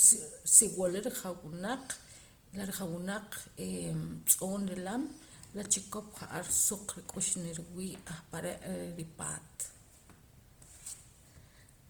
si si wula rijawunaq la rijawunaq ee tz'oo' nrilama la chikop ja'ar suq rik'ux nriwii' ahpare' re' ripaat